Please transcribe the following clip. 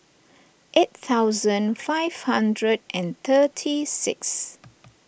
eight thousand five hundred and thirty six